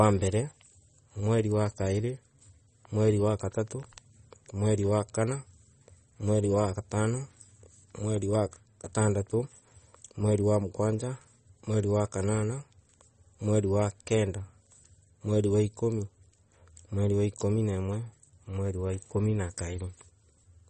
mbere. mweri wa kiari. mweriwa gatatu. mweri wa kana. mweri wa gatano. mweri wa gatandatu. mweri wa mugwanja. mweri wa kanana. mweri wa kenda. mweri wa ikumi. mweri wa ikumi na imwa. mweri wa ikumi na igiiri.